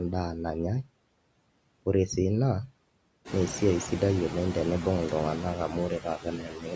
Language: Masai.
wendaa nanyai, wore sii inia, naa esiai sidai oleng' teniimbung iltunganak amu wore enaa taata